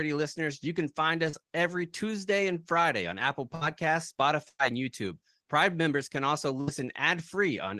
listeners, you can find us every Tuesday and Friday on Apple Podcasts, Spotify, and YouTube. Prime members can also listen ad free on